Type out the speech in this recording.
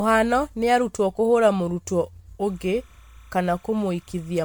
mũhano nĩ arutwo kũhũra mũrutwo ũngĩ kana kũmũĩkithia